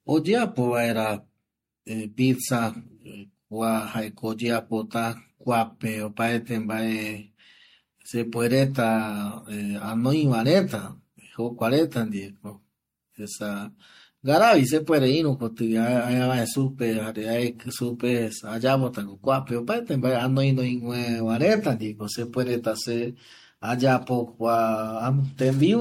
Oyeapo vaera pizza kua jae ko oyeapota kuape opaete mbae se puereta anoitaretava jokuareta ndieko esa ngara vi se puere inukoti ave supe jare aiki supe esa ayaepota opaete kuape anoinoiva rtea ndieko ayapota kua tembiu